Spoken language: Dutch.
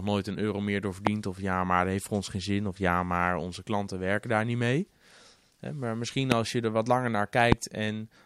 nooit een euro meer door verdiend. Of ja, maar dat heeft voor ons geen zin. Of ja, maar onze klanten werken daar niet mee. Hè, maar misschien als je er wat langer naar kijkt en